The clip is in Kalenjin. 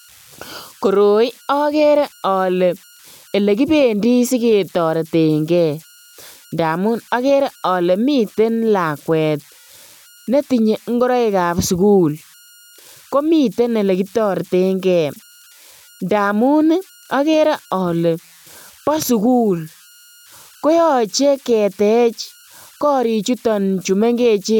Koroi okere ole olekibendi siketoreten ngee ndamun okere ole miten lakwet netinye ingoroikab sukul komiten elekitoreten ngee, ndamun okere ole bo sukul koyoche ketech korichuton chemengechen